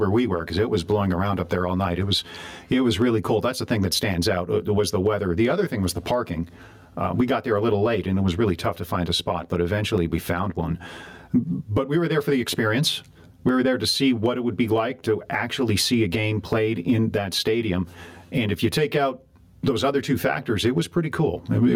where we were because it was blowing around up there all night. It was it was really cool. That's the thing that stands out it uh, was the weather. The other thing was the parking. Uh, we got there a little late and it was really tough to find a spot, but eventually we found one. But we were there for the experience. We were there to see what it would be like to actually see a game played in that stadium. And if you take out those other two factors, it was pretty cool. It, it